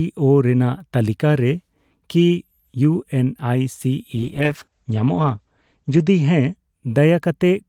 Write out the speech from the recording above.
ᱨᱮᱱᱟᱜ ᱛᱟᱞᱤᱠᱟᱨᱮ ᱠᱤ ᱤᱭᱩᱮᱱᱟᱭᱥᱤᱤᱮᱯᱷ ᱧᱟᱢᱚᱜᱼᱟ, ᱡᱩᱫᱤ ᱦᱮᱸ ᱫᱟᱭᱟᱠᱟᱛᱮ